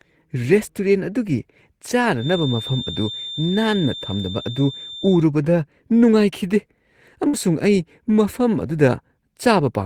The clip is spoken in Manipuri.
ꯔꯦꯁꯇꯨꯔꯦꯟꯠ ꯑꯗꯨꯒꯤ ꯆꯥꯅꯅꯕ ꯃꯐꯝ ꯑꯗꯨ ꯅꯥꯟꯅ ꯊꯝꯗꯕ ꯑꯗꯨ ꯎꯔꯨꯕꯗ ꯅꯨꯡꯉꯥꯏꯈꯤꯗꯦ ꯑꯃꯁꯨꯡ ꯑꯩ ꯃꯐꯝ ꯑꯗꯨꯗ ꯆꯥꯕ